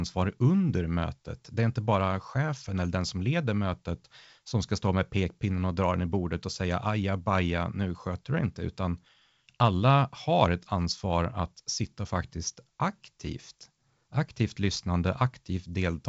ansvar under mötet. Det är inte bara chefen eller den som leder mötet som ska stå med pekpinnen och dra den i bordet och säga aja baja, nu sköter du inte, utan alla har ett ansvar att sitta faktiskt aktivt. Aktivt lyssnande, aktivt